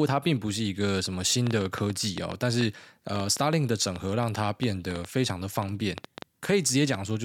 务它并不是一个什么新的科技哦，但是呃 s t a r l i n g 的整合让它变得非常的方便，可以直接讲说就